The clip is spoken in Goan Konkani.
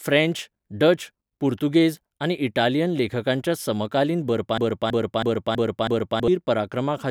फ्रँच, डच, पुर्तुगेज आनी इटालियन लेखकांच्या समकालीन बरपांनी पराक्रमाखातीर